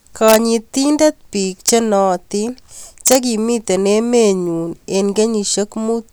Kaayiitiintet biik chenooitin chekimiten emet nyuun en kenyishek muut